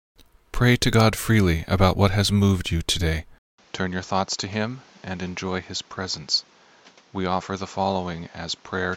Pray to God freely about what has moved you today. Turn your thoughts to Him and enjoy His presence. We offer the following as prayer